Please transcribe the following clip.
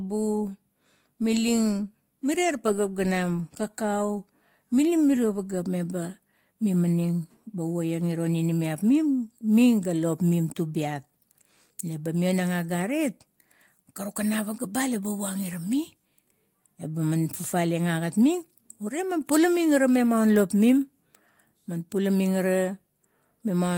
nirobu, milin mirier pageap ganam, kakau milin mirio pageap meba mimaning, paiang iro ninimiap ming ga lop mim tubiat. Eba mionang agarit, karukan a pageap ba laba puang irami. Eba man fafale ang agat ming, ure man pulaming are me maun lop mimi man pulaming are me